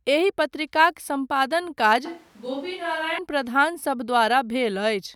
एहि पत्रिकाक सम्पादन काज गोपीनारायण प्रधान सभद्वारा भेल अछि ।